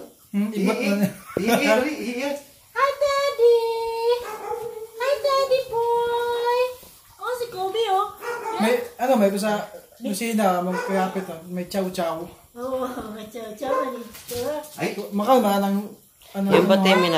Hmm, Ibat na na. Iyon. Iyon. May, ano, may basa, Lucina, magkayapit, ah, may chow-chow. Oo, oh, may chow-chow, manito. Ay, makalma nang ano, Yung ba't yung